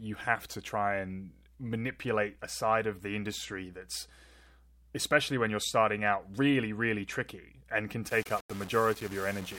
you have to try and manipulate a side of the industry that's especially when you're starting out really really tricky and can take up the majority of your energy